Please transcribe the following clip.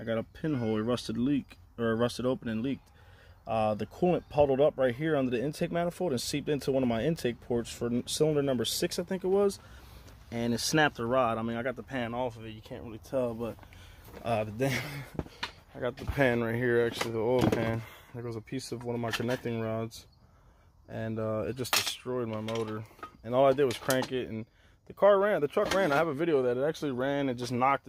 I got a pinhole a rusted leak or a rusted opening leaked uh, the coolant puddled up right here under the intake manifold and seeped into one of my intake ports for cylinder number six I think it was and it snapped the rod I mean I got the pan off of it you can't really tell but uh, the damn I got the pan right here actually the oil pan there goes a piece of one of my connecting rods and uh, it just destroyed my motor. And all I did was crank it, and the car ran, the truck ran. I have a video of that. It actually ran, it just knocked